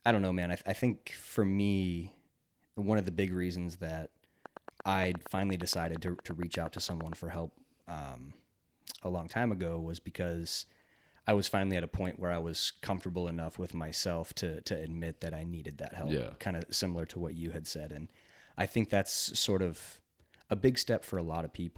I don't know, man. I, I think for me, one of the big reasons that I finally decided to, to reach out to someone for help um, a long time ago was because I was finally at a point where I was comfortable enough with myself to to admit that I needed that help. Yeah. Kind of similar to what you had said, and I think that's sort of a big step for a lot of people,